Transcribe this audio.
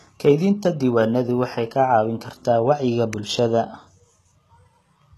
Kaydinta diiwaanadu waxay kaa caawin kartaa wacyiga bulshada.